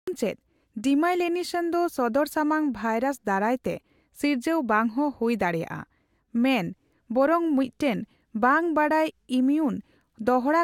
ᱮᱢᱚᱱᱪᱮᱫ, ᱰᱤᱢᱟᱤᱞᱤᱱᱮᱥᱚᱱ ᱫᱚ ᱥᱚᱫᱚᱨᱥᱟᱢᱟᱝ ᱵᱷᱟᱭᱨᱟᱥ ᱫᱟᱨᱟᱭ ᱛᱮ ᱥᱤᱨᱡᱟᱹᱣ ᱵᱟᱝᱦᱚᱸ ᱦᱩᱭ ᱫᱟᱲᱮᱭᱟᱜᱼᱟ ᱢᱮᱱ ᱵᱚᱨᱚᱝ ᱢᱤᱫᱴᱮᱱ ᱵᱟᱝ ᱵᱟᱰᱟᱭ ᱤᱢᱤᱭᱩᱱ